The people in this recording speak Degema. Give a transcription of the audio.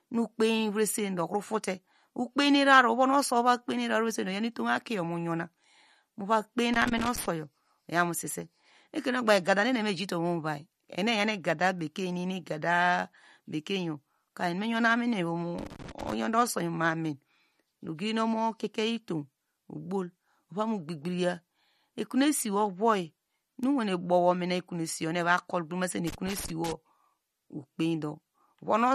nu okpeyi vresindo okro fote, ukpei nu irarawo, ovonu uso uva kpeinu okrenu enu eyan igada bekein yorka oyonde uso mu ivom amin ogidi umo koko itow, ekunesiwo uvor nu owane bow umina ekunesiwo okpeidu ovonu